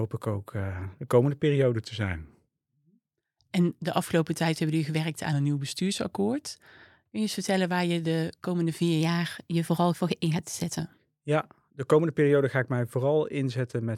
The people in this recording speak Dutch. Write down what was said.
hoop ik ook de komende periode te zijn. En de afgelopen tijd hebben jullie gewerkt aan een nieuw bestuursakkoord. Kun je eens vertellen waar je de komende vier jaar je vooral voor in gaat zetten? Ja, de komende periode ga ik mij vooral inzetten met